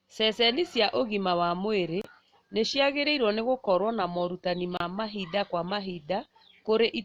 Ceceni cia ũgima wa mwĩrĩ nĩciagĩrĩirwo nĩ gũkorwo na morutani ma mahinda kwa mahinda kũrĩ